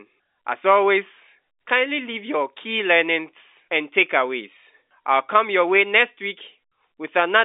As always, kindly leave your key learnings and takeaways. I'll come your way next week with another